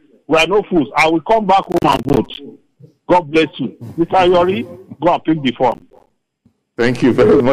we are no fools. I will come back home and vote. God bless you. Mr. Yori, go and pick the form. Thank you very much